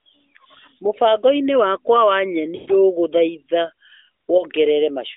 Mũbango-inĩ wakwa wa nyeni ndagũthaitha wongerere